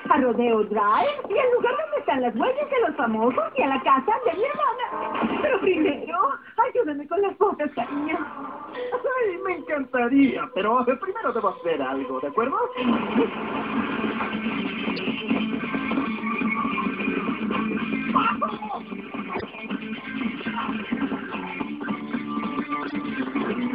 a Rodeo Drive y al lugar donde están las huellas de los famosos y a la casa de mi hermana. Pero primero, ayúdame con las fotos, cariño. Ay, me encantaría, pero primero debo hacer algo, ¿de acuerdo?